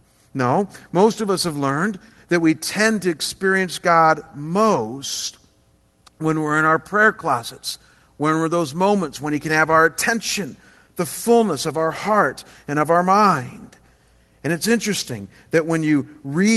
No, most of us have learned that we tend to experience God most when we're in our prayer closets, when were those moments when He can have our attention, the fullness of our heart and of our mind? And it's interesting that when you read